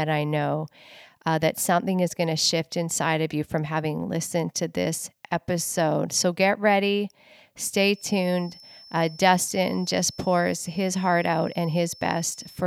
that I know. Uh, that something is going to shift inside of you from having listened to this episode. So get ready, stay tuned. Uh, Dustin just pours his heart out and his best for